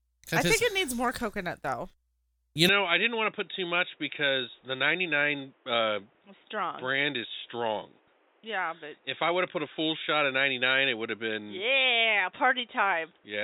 I think it needs more coconut though. You know, I didn't want to put too much because the 99 uh, strong brand is strong. Yeah, but if I would have put a full shot of 99, it would have been Yeah, party time. Yeah,